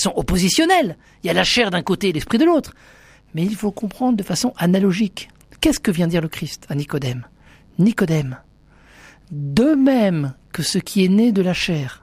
oppositionnelle. Il y a la chair d'un côté et l'esprit de l'autre. Mais il faut comprendre de façon analogique. Qu'est-ce que vient dire le Christ à Nicodème Nicodème, de même que ce qui est né de la chair